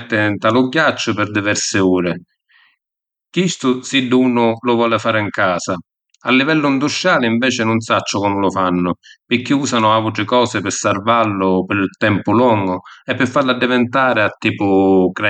nta lu ghiacciu pi diversi uri. Chistu siddu unu lu fari fari ‘n casa. A livellu ‘ndustriali inveci nun sacciu comu lu fannu, pirchì usanu autri cosi pi sarvallu pi tempu longu e pi fallu addivintari a tipu